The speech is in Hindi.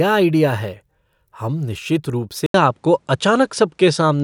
आइडिया है! हम निश्चित रूप से आपको अचानक सबके सामने